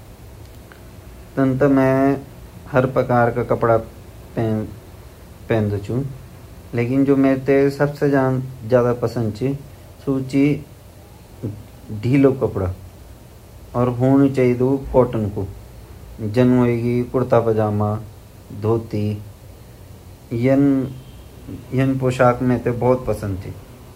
आ इन ता क्वे विशेष प्रकारा कपडा पैन मते पसंद नि ची पर मेते साड़ी बहुत पसंद ची किले की मेते जान आपा भारत माता बहुत ही अछि लगन ता वेगा हिसाब से में भी साड़ी पेरी ते रखूं अर सूट, सूट भी मेते पसंद ची अर ये से ज़्यादा क्वे विशेष कपडा मेटे पसंद नी अर हाँ योक जु ची मेते बचपन माँ बे बहुत फ्रॉक पसंद छिन ता उ मेते हमेशा ही पसंद ची पर बड़ी वेते ज़्यादा पैर नी सकन क्युकी हमा देश ज़्यादा ये चीज़े दयन नई ची यगी इजाज़त ता वेगा हिसाब से मि कन क पेलू वे फ्रॉक।